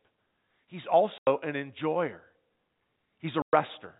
he's also an enjoyer, he's a rester.